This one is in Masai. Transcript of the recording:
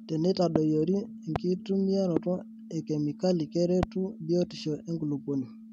Teneitadoyiori enkitumiaroto ekemikol keretu biotisho enkulupuoni.